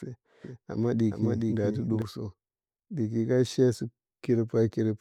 amma ɗeleke nda dɨ ɗəw sə ɗeeke ka shi a sɨ kerəpa a keraturunpə